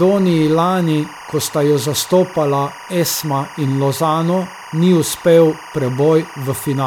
Makedoniji lani, ko sta jo zastopala Esma in Lozano, ni uspel preboj v